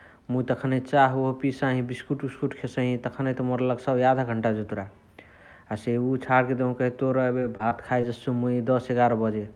मुइ तखनही चाह ओह पिय साही बिस्कुट उस्कुट खेसही । तखनही त मोर लग्साउ याधा घण्टा जतुरा । हसे उअ छाणके देउकही तोर एबे भात खाए जेससु दश एगर्ह बजे